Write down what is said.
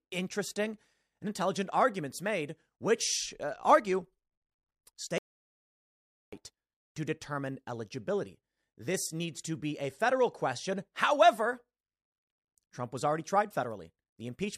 interesting and intelligent arguments made, which uh, argue states right to determine eligibility. This needs to be a federal question. However, Trump was already tried federally, the impeachment